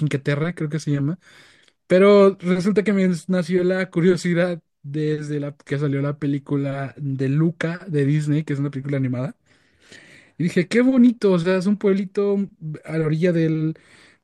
Cinque Terre, creo que se llama Pero resulta que me nació la curiosidad desde la que salió la película de Luca de Disney, que es una película animada. Y dije, qué bonito, o sea, es un pueblito a la orilla del,